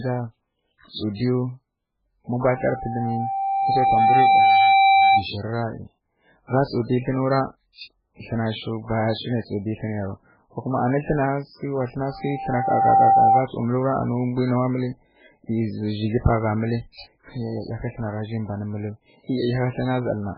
dadǝza ma mbwa tlǝr pǝdlǝm wa swa tari ˈyi zǝ shǝri gha tsu dɨ tlǝn yi tlǝn na pa shǝ tsu tlǝn ya ru ko wa wa tlǝn swaghǝ tlǝn hahaha ani wa tlǝn sǝghǝ gha tsu mǝl ra ani mbwǝ nuw mǝl lu ra kayi ˈyiyighǝ tlǝn zǝ mbanǝ mǝlu mǝ ˈyiyighǝ tlǝn nǝ zala